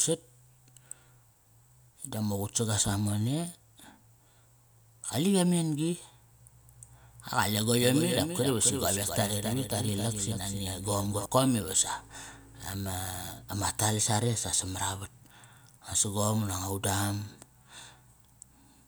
vasat, dama qutsaga samone. Qaliqi amen-gi. Qale goyom i dap si qari va govek ta rilak nani gom qarkom ive sa ama, ama tal sare sa samaravat. Nga sagom unak angu dam.